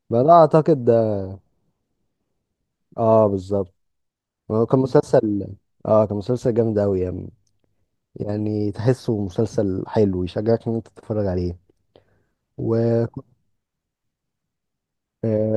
ما ده أعتقد ده- اه بالظبط هو كان مسلسل اه كان مسلسل جامد أوي يعني يعني تحسه مسلسل حلو يشجعك ان انت تتفرج عليه وكنت